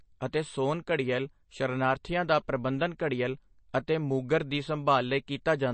ਅਤੇ ਸੋਨ ਘੜਿਅਲ ਸ਼ਰਨਾਰਥੀਆਂ ਦਾ ਪ੍ਰਬੰਧਨ ਘੜਿਅਲ ਅਤੇ ਮੂਗਰ ਦੀ ਸੰਭਾਲ ਲਈ ਕੀਤਾ